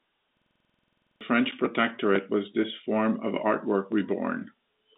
French protectorate was this form of artwork reborn.